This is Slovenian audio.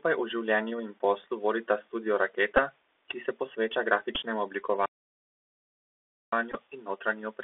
v življenju in poslu vodita studio Raketa, ki se posveča grafičnemu oblikovanju, oblikovanju in notranji